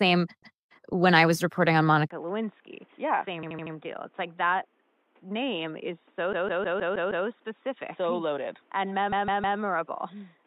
same when I was reporting on Monica Lewinsky. Yeah. Same deal. It's like that name is so specific, so loaded, and memorable.